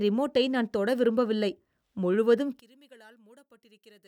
ரிமோட்டை நான் தொட விரும்பவில்லை, முழுவதும் கிருமிகளால் மூடப்பட்டிருக்கிறது.